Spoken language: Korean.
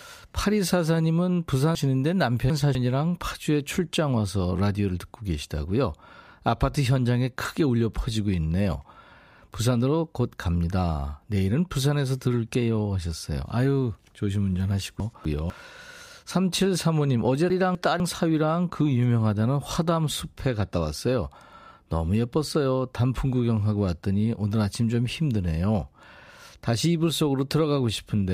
파리사사님은 부산 사시는데 남편이랑 파주에 출장 와서 라디오를 듣고 계시다고요. 아파트 현장에 크게 울려 퍼지고 있네요. 부산으로 곧 갑니다. 내일은 부산에서 들을게요 하셨어요. 아유 조심 운전하시고요. 3735님 어제 딸이랑 사위랑 그 유명하다는 화담 숲에 갔다 왔어요. 너무 예뻤어요. 단풍 구경하고 왔더니 오늘 아침 좀 힘드네요. 다시 이불 속으로 들어가고 싶은데